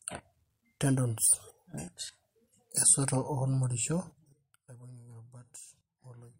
Tendons(esoto olmoriosho naibungie irubat oloik,)